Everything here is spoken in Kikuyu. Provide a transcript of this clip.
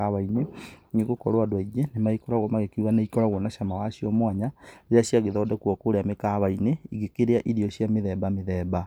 mĩkawa-inĩ, nĩgũkorwo andũ aingĩ nĩmagĩkoragwo magĩkiuga nĩikoragwo na cama wacio mwanya, rĩrĩa ciagĩthondekwo kũrĩa mĩkawa-inĩ, igĩkĩrĩa irio cia mĩthemba mĩthemba.